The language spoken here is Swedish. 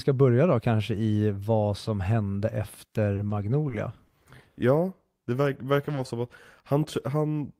ska börja då kanske i vad som hände efter Magnolia. Ja, det verk, verkar vara så att han, han